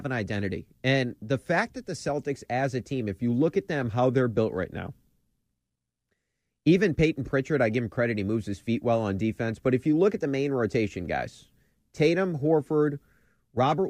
an identity. And the fact that the Celtics as a team, if you look at them, how they're built right now, even Peyton Pritchard, I give him credit. He moves his feet well on defense. But if you look at the main rotation guys, Tatum, Horford, Robert